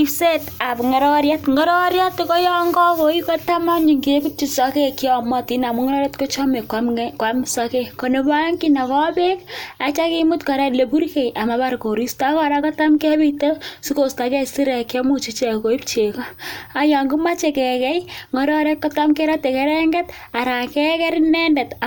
Ribsetab ng'ororiet, ng'ororiet ko yoon ko koii kotam anyun kebutyin sokek cheyomotin amun ng'ororiet kochome kwaam sokek, ko nebo oeng kinoko beek akityo kimut kora eleburkei ambar koristo ak kora kotam kebite sikostokee isirek chemuch ichek koib chekoo ak yoon kimoche kekeii ng'ororek kotam kerote kereng'et aran keker inendet